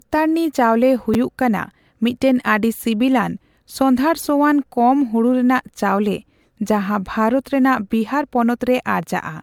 ᱠᱟᱨᱛᱟᱨᱱᱤ ᱪᱟᱣᱞᱮᱹ ᱦᱭᱩᱩᱜ ᱠᱟᱱᱟ ᱢᱤᱫᱴᱟᱝ ᱟᱹᱰᱤ ᱥᱤᱵᱤᱞᱟᱱ, ᱥᱚᱸᱫᱷᱟᱲ ᱥᱚᱣᱟᱱ, ᱠᱚᱢ ᱦᱩᱲᱩ ᱨᱮᱱᱟᱜ ᱪᱟᱣᱞᱮᱹ ᱡᱟᱦᱟᱸ ᱵᱷᱟᱨᱚᱛ ᱨᱮᱱᱟᱜ ᱵᱤᱦᱟᱨ ᱯᱚᱱᱚᱛ ᱨᱮ ᱟᱨᱡᱟᱜᱼᱟ ᱾